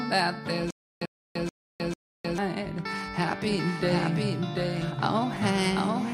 that there's hide. Happy day, oh, hey.